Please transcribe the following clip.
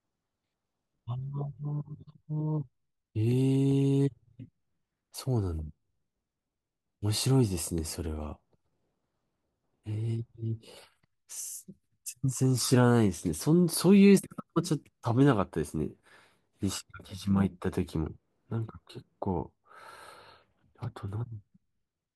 ああ、ええそうなんだ。面白いですね、それは。ええす全然知らないですね。そん、そういう魚はちょっと食べなかったですね。石垣島行った時も。なんか結構、あと何ん、